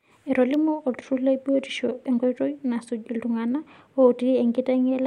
Etolimuo olturur le biotisho enkoitoi nasuji iltungana otii enkiteng'elata